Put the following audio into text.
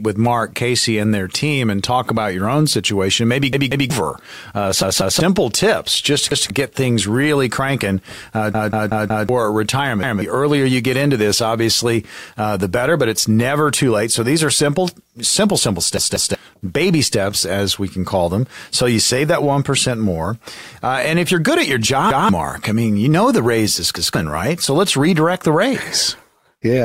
with Mark, Casey, and their team and talk about your own situation, maybe go over uh, some of these simple tips just to kind of get things really cranking uh, towards your retirement. The earlier you get into this, obviously, uh, the better, but it's never too late. So these are simple simple, simple steps, baby steps, as we can call them. So you save that 1% more. Uh, and if you're good at your job, Mark, I mean, you know the raise is coming, right? So let's redirect the raise. Yeah,